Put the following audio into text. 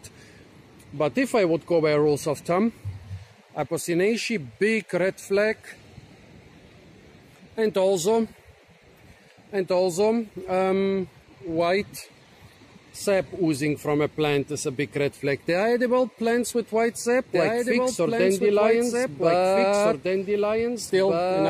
But if I would go by rules of thumb, Apocynaceae, big red flag. And also, and also um, white sap oozing from a plant is a big red flag. There are edible plants with white sap like figs or dandelions, but still in